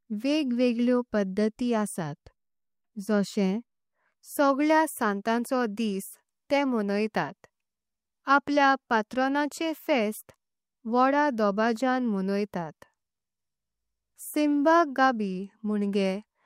वेग वेगळ्यो पधती अस्तात। जोशे सगळ्या संतांचो दिवस ते मोणोयतात। आपल्या पातरोणाचे फेस्ट व्होड्डा धोपाजियां मोणोयतात। सिंबांग गाबी म्होंगे